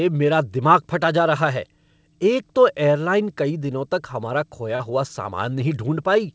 मेरा दिमाग फटा जा रहा है, एक तो एयरलाइन कई दिनों तक हमारा खोया हुआ सामान नहीं ढूंढ पाई